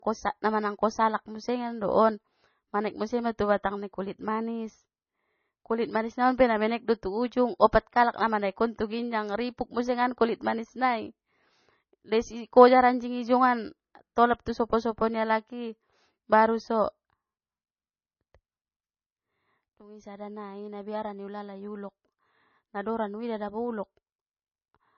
namanangko salak musengan do on, manaek muse ma tu batang ni kulit manis, kulit manis nai pe na menek do tu ujung opat kalakna manaek on tu ginjang ripuk musengan kulit manis nai, les i kojar anjingi juo ngan, tolap tu sopo sopo ni alaki, baru so. Dungi sada nai nabiaran i ulala i ulok, na doran dabo uida ulok,